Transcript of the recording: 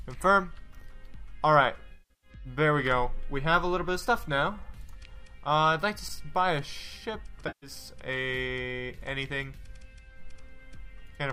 Confirm. Alright. There we go. We have a little bit of stuff now. Uh, I'd like to buy a ship that is a anything. Can't